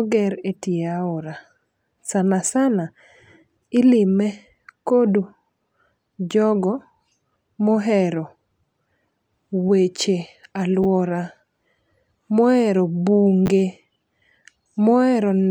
moger e tie aora sanasana ilime kod jogo mohero weche aluora, mohero bunge, mohero